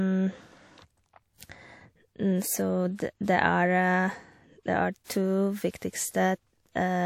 Så de det er det er to viktigste